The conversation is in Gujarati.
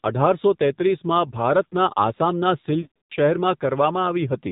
અઢારસો તેત્રીસમાં ભારતના આસામના સિલ્ચર શહેરમાં કરવામાં આવી હતી.